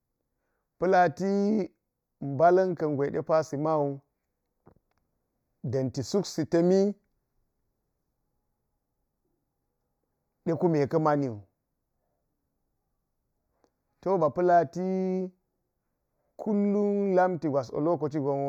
Palati balan ƙan gwe ɗepa simau danti suksi tami, de kune ka maniwu to ba palati kullum lamtigwas o lokocigon